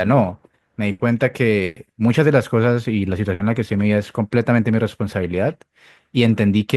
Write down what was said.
no. Me di cuenta que muchas de las cosas y la situación en la que estoy en mi vida es completamente mi responsabilidad y entendí